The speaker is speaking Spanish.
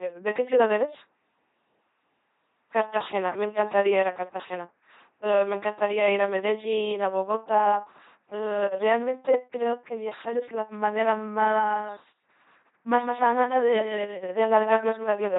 ¿De qué ciudad eres? Cartagena. Me encantaría ir a Cartagena. Eh, me encantaría ir a Medellín, a Bogotá. Eh, realmente creo que viajar es la manera más más sana de, de- de- de alargar nuestra vida,